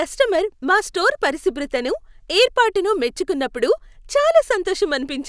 Customer మా store పరిశుభ్రతను, ఏర్పాటును మెచ్చుకున్నప్పుడు చాలా సంతోషమనిపించింది.